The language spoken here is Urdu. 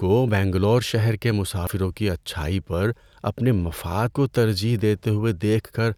کو بنگلور شہر کے مسافروں کی اچھائی پر اپنے مفاد کو ترجیح دیتے ہوئے دیکھ کر